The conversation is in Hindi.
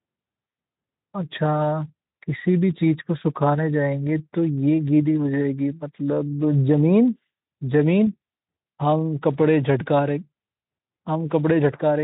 अच्छा किसी भी चीज को सुखाने जाएंगे तो ये गीली हो जाएगी मतलब जमीन जमीन हम कपड़े झटका रहे हम कपड़े झटका रहे